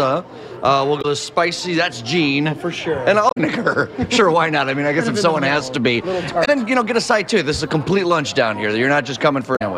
Uh, we'll the spicy, that's Jeanne. For sure. And I'll vinegar. Sure, why not? I mean, I guess if someone has to be. And then, you know, get a side too. This is a complete lunch down here. You're not just coming for sandwich.